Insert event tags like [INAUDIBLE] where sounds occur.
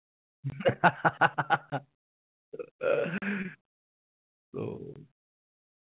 [LAUGHS] No,